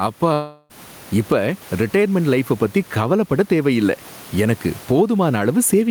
அப்பாடா! இப்ப retirement life பத்தி கவலைப்படத் தேவையில்ல, எனக்கு போதுமான அளவு சேவிங்க்ஸ்